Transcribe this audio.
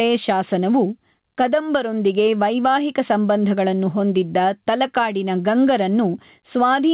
ಶಾಸನವು, ಕದಂಬರೊಂದಿಗೆ ವೈವಾಹಿಕ ಸಂಬಂಧಗಳನ್ನು ಹೊಂದಿದ್ದ ತಲಕಾಡಿನ ಗಂಗರನ್ನು